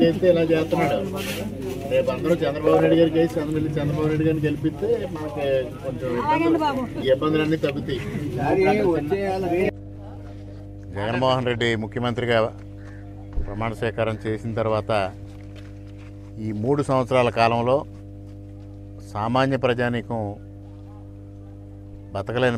చేస్తే ఇలా చేస్తున్నాడు రేపు అందరూ గారికి ఇబ్బందులన్నీ జగన్మోహన్ రెడ్డి ముఖ్యమంత్రిగా ప్రమాణ స్వీకారం చేసిన తర్వాత ఈ మూడు సంవత్సరాల కాలంలో సామాన్య ప్రజానీకం బతకలేని